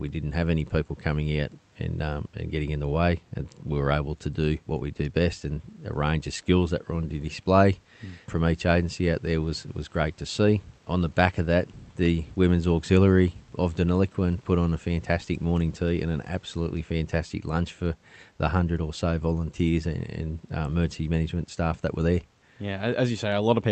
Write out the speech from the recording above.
We didn't have any people coming out and um, and getting in the way, and we were able to do what we do best and a range of skills that were on display mm. from each agency out there was was great to see. On the back of that, the women's auxiliary of Deniliquin put on a fantastic morning tea and an absolutely fantastic lunch for the hundred or so volunteers and, and uh, emergency management staff that were there. Yeah, as you say, a lot of